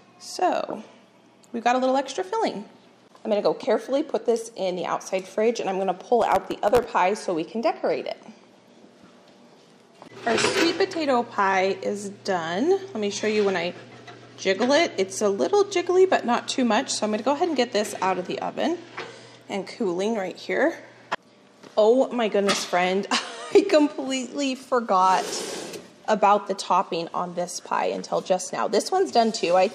So we've got a little extra filling. I'm gonna go carefully put this in the outside fridge and I'm gonna pull out the other pie so we can decorate it. Our sweet potato pie is done. Let me show you when I jiggle it. It's a little jiggly, but not too much. So I'm gonna go ahead and get this out of the oven and cooling right here. Oh my goodness, friend. I completely forgot about the topping on this pie until just now. This one's done too. I